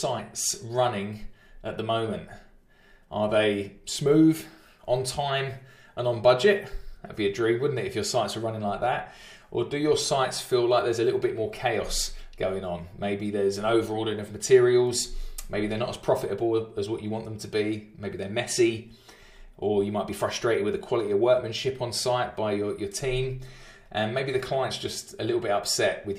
sites running at the moment? Are they smooth, on time, and on budget? That'd be a dream, wouldn't it, if your sites were running like that? Or do your sites feel like there's a little bit more chaos going on? Maybe there's an overordering of materials, maybe they're not as profitable as what you want them to be, maybe they're messy, or you might be frustrated with the quality of workmanship on site by your, your team, and maybe the client's just a little bit upset with